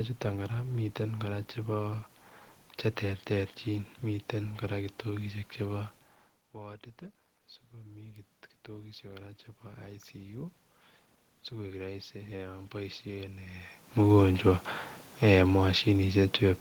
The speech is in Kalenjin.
kora komiten kora chebo cheterterchin miten kora kitokishek chepo wodid sikomi kora kitokishek chepo ICU sikoik roisi Yoon boishen mugonchwa moshinishek chuep